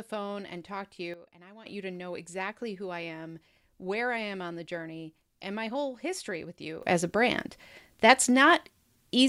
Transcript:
phone and talk to you. And I want you to know exactly who I am, where I am on the journey, and my whole history with you as a brand. That's not easy